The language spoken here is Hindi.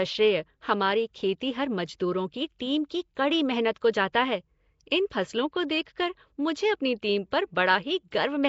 श्रेय हमारे खेतिहर मजदूरों की टीम की कड़ी मेहनत को जाता है। इन फसलों को देखकर मुझे अपनी टीम पर बड़ा ही गर्व